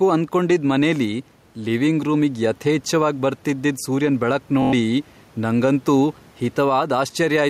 ಅನ್ಕೊಂಡಿದ್ ಮನೆಲಿ ಲಿವಿಂಗ್ ರೂಮಿಗ್ ಯಥೇಚ್ಛವಾಗ್ ಬರ್ತಿದ್ದಿದ್ ಸೂರ್ಯನ್ ಬೆಳಕ್ ನೋಡಿ ನಂಗಂತೂ ಹಿತವಾದ್ ಆಶ್ಚರ್ಯ